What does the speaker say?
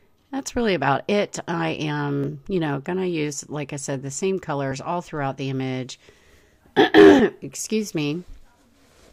That's really about it. I am, you know, going to use, like I said, the same colors all throughout the image. Excuse me.